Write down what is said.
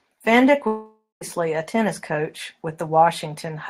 Fendick was previously a tennis coach with the Washington